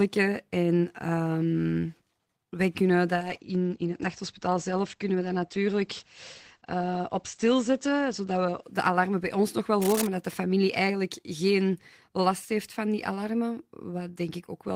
dergelijke. En ehm, wij kunnen dat in, in het nachthospitaal zelf, kunnen we dat natuurlijk eh, op stilzetten, zodat we de alarmen bij ons nog wel horen, maar dat de familie eigenlijk geen last heeft van die alarmen. Wat denk ik ook wel